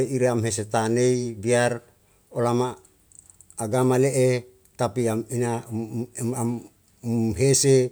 iram hesi tanei biar olama agama le'e tapi yam inga m m em am mhese